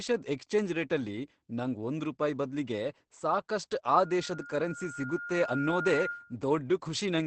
exchange ರೇಟಲ್ಲಿ ನಂಗ್ ಒಂದ್ರೂಪಾಯ್ ಬದ್ಲಿಗೆ ಸಾಕಷ್ಟ್ ಆ ದೇಶದ್ ಕರೆನ್ಸಿ ಸಿಗುತ್ತೆ ಅನ್ನೋದೇ ದೊಡ್ಡ್ ಖುಷಿ